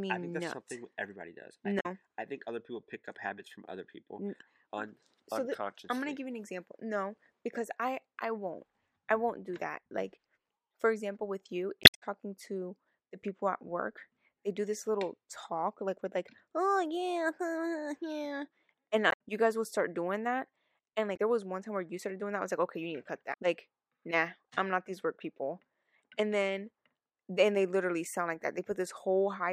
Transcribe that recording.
me I think that's nuts. something everybody does. I no, think, I think other people pick up habits from other people, on so unconsciously. The, I'm gonna give you an example. No, because I I won't I won't do that. Like, for example, with you, talking to the people at work, they do this little talk like with like, oh yeah, yeah, and you guys will start doing that, and like there was one time where you started doing that. I was like, okay, you need to cut Like, nah, I'm not these work people. And then and they literally sound like that. They put this whole high